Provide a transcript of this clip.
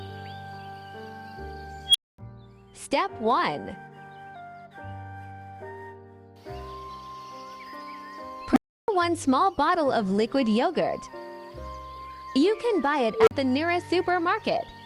Step 1. one small bottle of liquid yogurt. You can buy it at the nearest supermarket.